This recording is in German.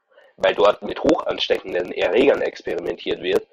Weil dort mit hochansteckenden Erregern experimentiert wird,